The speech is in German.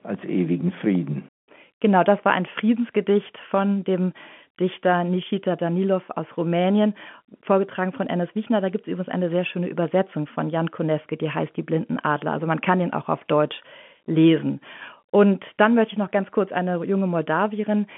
als ewigen Frieden. Genau, das war ein Friedensgedicht von dem Dichter Nishita Danilov aus Rumänien, vorgetragen von Ernest Wichner. Da gibt es übrigens eine sehr schöne Übersetzung von Jan Konewke, die heißt Die blinden Adler. Also man kann ihn auch auf Deutsch lesen. Und dann möchte ich noch ganz kurz eine junge Moldawierin